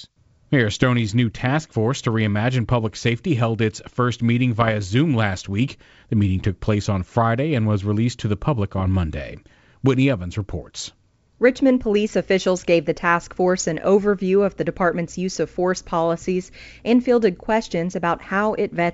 Mayor Stoney's new task force to reimagine public safety held its first meeting via Zoom last week. The meeting took place on Friday and was released to the public on Monday. Whitney Evans reports. Richmond police officials gave the task force an overview of the department's use of force policies and fielded questions about how it vets